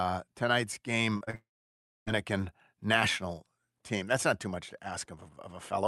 tonight's game against Dominican national team. That's not too much to ask of, of a fellow,